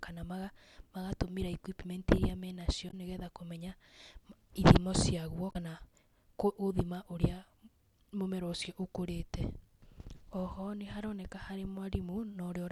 kana magatũmĩra equipment iria menacio nĩgetha kũmenya ithimo ciagũo kana gũthima ũrĩa mũmera ũcio ũkũrĩte. Oho nĩ haroneka harĩ mwarimũ na ũrĩa